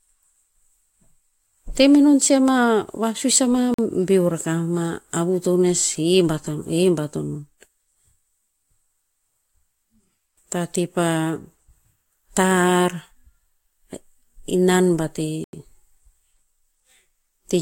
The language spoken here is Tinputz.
Te menon sih ama vasuis ama boer akah ma avu to nes he bat- he bat o non. Tate pa tar, inan bat e,